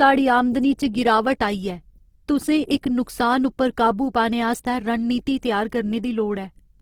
साढ़ी आमदनी च गिरावट आई ऐ! तुसें इस नुकसान उप्पर काबू पाने आस्तै रणनीति त्यार करने दी लोड़ ऐ।